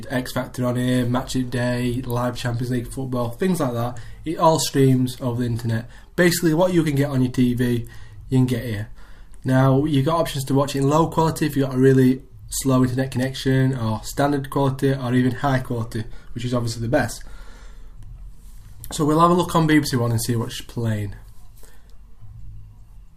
it X Factor on here, Match It Day, live Champions League football, things like that. It all streams over the internet. Basically, what you can get on your TV, you can get here. Now, you've got options to watch it in low quality if you've got a really slow internet connection or standard quality or even high quality, which is obviously the best. So we'll have a look on BBC One and see what's playing.